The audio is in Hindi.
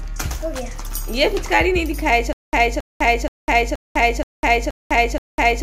ये पिचकारी नहीं दिखाया चलो